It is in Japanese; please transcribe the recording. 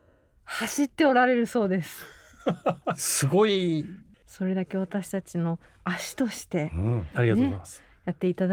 走っておられるそうですすごいそれだけ私たちの足として、うん、ありがとうございます、ね、やっていた